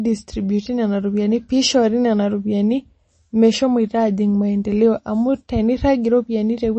i distribute nena ropoiyiani, pee ishoori nena ropiyiani, meshomoito aajing' maendeleo amu tenirrag iropiyiani tewuei